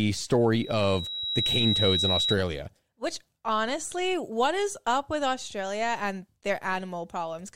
story of the cane toads in Australia. Which honestly, what is up with Australia and their animal problems?